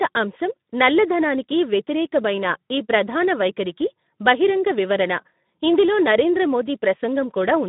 అంశం నల్లధనానికి వ్యతిరేకమైన ఈ ప్రధాన వైఖరికి బహిరంగ వివరణ, ఇందులో నరేంద్ర మోదీ ప్రసంగం కూడా